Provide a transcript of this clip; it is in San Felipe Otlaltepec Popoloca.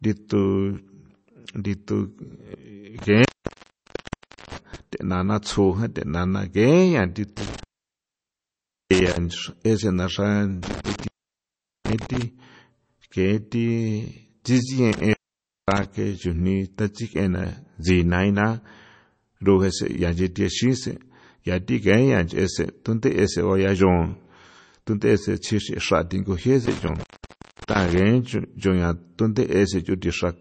ndithu ndithu thenana tjsu thenana yeña je nchaa see na icha xra ge'e nthi tsjien chujni ta sikena rujese xisen ncha thi kain see dunthese nchon thunthe se xran tinguse guen du thu see xrathe